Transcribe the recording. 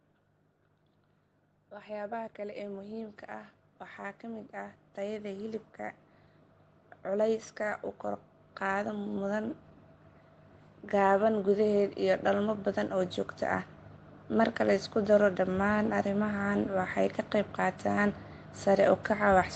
wax yabaha kale ee muhiimka ah waxaa kamid ah tayada hilibka, culeyska ukor qaada mudan, gaban gudaheeda iyo dhalmo badan, marka lisku daro dhamaan arimahan waxay kaqeb qataan sarey ukaca wax